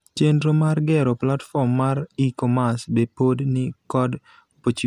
Chendro mar gero platform mar e-commerce be pod ni kod